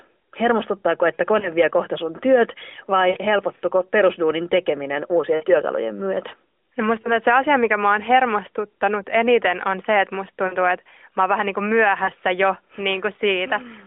Hermostuttaako, että kone vie kohta sun työt vai helpottuko perusduunin tekeminen uusien työkalujen myötä? No musta että se asia, mikä mä oon hermostuttanut eniten, on se, että musta tuntuu, että mä oon vähän niin kuin myöhässä jo niin kuin siitä. Mm.